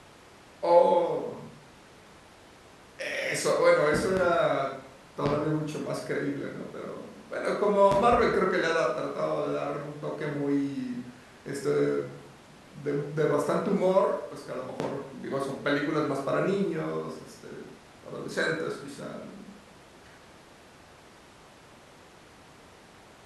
oh. Eso, bueno, eso era todavía mucho más creíble, ¿no? Pero bueno, como Marvel creo que le ha da- tratado de dar un toque muy, este, de, de bastante humor, pues que a lo mejor, digo, son películas más para niños, este, adolescentes quizá, ¿no?